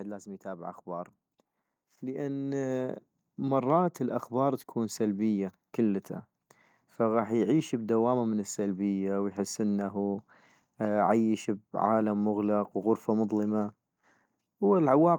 لازم يتابع اخبار ، لان مرات الأخبار تكون سلبية كلتا فغاح يعيش بدوامة من السلبية ويحس انه عيش بعالم مغلق وغرفة مظلمة - وهو الواقع